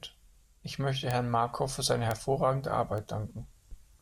Ich möchte Herrn Markov für seine hervorragende Arbeit danken.